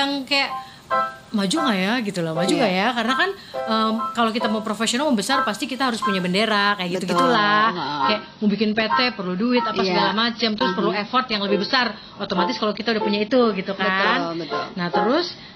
kayak maju nggak ya gitu loh maju iya. nggak iya. ya karena kan um, kalau kita mau profesional mau besar pasti kita harus punya bendera kayak gitu gitulah kayak mau bikin PT perlu duit apa iya. segala macam terus mm -hmm. perlu effort yang lebih besar otomatis kalau kita udah punya itu gitu kan betul, betul. nah terus